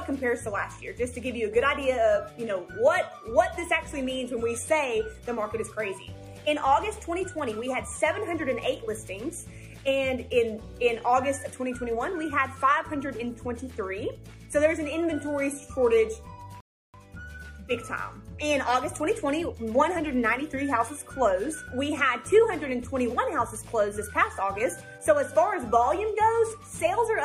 it compares to last year, just to give you a good idea of, you know, what, what this actually means when we say the market is crazy. In August 2020, we had 708 listings. And in, in August of 2021, we had 523. So there's an inventory shortage big time. In August 2020, 193 houses closed. We had 221 houses closed this past August. So as far as volume goes, sales are